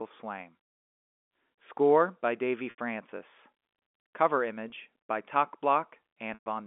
Swaim. Score by Davy Francis. Cover image by Tockblock and Von